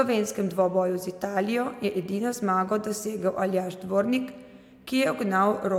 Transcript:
slovenskem dvoboju z Italijo je edino zmago dosegel Aljaž Dvornik, ki je ugnal